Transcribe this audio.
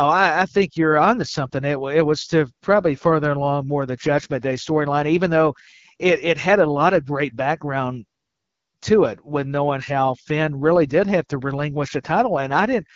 I, I think you're onto something. It it was to probably further along more the Judgment Day storyline, even though it, it had a lot of great background to it when knowing how Finn really did have to relinquish the title. And I didn't,